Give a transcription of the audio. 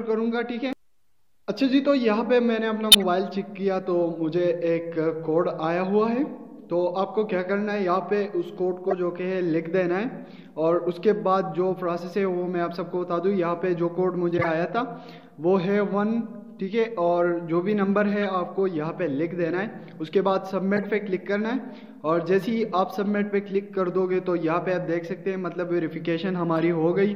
करूँगा ठीक है अच्छा जी तो यहाँ पे मैंने अपना मोबाइल चेक किया तो मुझे एक कोड आया हुआ है तो आपको क्या करना है यहाँ पे उस कोड को जो कि है लिख देना है और उसके बाद जो प्रोसेस है वो मैं आप सबको बता दूँ यहाँ पे जो कोड मुझे आया था वो है वन ठीक है और जो भी नंबर है आपको यहाँ पे लिख देना है उसके बाद सबमिट पे क्लिक करना है और जैसे ही आप सबमिट पे क्लिक कर दोगे तो यहाँ पे आप देख सकते हैं मतलब वेरिफिकेशन हमारी हो गई